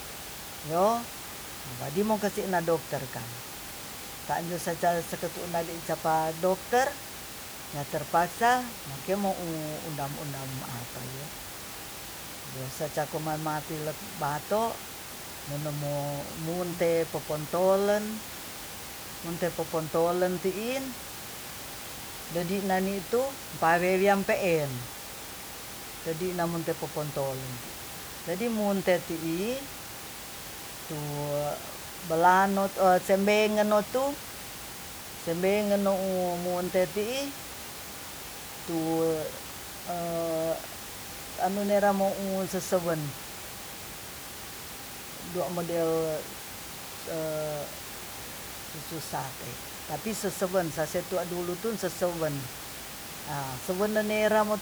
yo hawadimakosina dokter kang tandeseca sekatu nadiecapa dokter yah terpaksa mokemo'u undam-undam mo apayo yo sacakuman pilek bato menemo munte popontolen- tiin dedi'nanitu pawewian peen dedi'namunte popontolen ti jadi munte ti'i tu belanok tu sembengetnotu sembengenou munte ti'i tu anunera mo'u sesewen dua model tusuk sate tapi sesewen sasetuadulutun sesewen a sewenenera motu